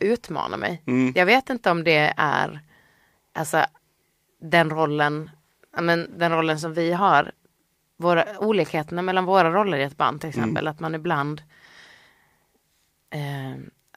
utmana mig. Mm. Jag vet inte om det är alltså, den rollen men den rollen som vi har våra, olikheterna mellan våra roller i ett band till mm. exempel. Mm. Att man ibland